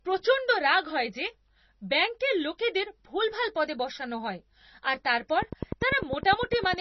প্রচণ্ড রাগ হয় যে ব্যাংকের লোকেদের ভুলভাল পদে বসানো হয়, আর তারপর তারা মোটামুটি মানের